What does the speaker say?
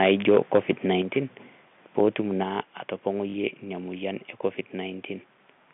naijo COVID -19 peetum naa atopong'oiye ina moyian e COVID-19.